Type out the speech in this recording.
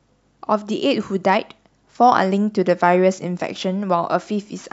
of the eight who died four are linked to the virus infection while a fifth is